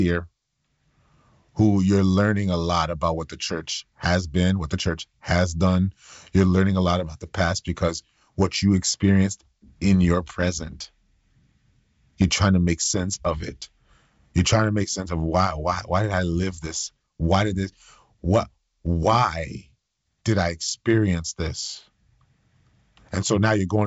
here who you're learning a lot about what the church has been, what the church has done. You're learning a lot about the past because what you experienced in your present. You're trying to make sense of it. You're trying to make sense of why, why, why did I live this? Why did this? What, why did I experience this? And so now you're going